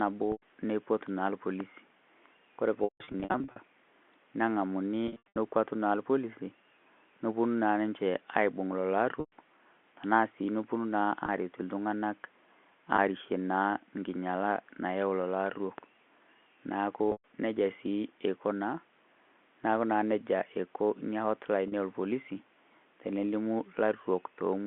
nabo neipot naa lpolisi, kore poowosh nia ampa neng'amuni nokuatu naa lpolisi nepuonu naa ninche aaibung' lolo arruo tanaa sii nopuonu naa aaretu ltung'ana aarishie naa nkinyala nayau lolo arruo. Naaku sii eiko naa, naaku naa neja eiko nia hotline ee lpolisi tenelimu larruok toomuruan.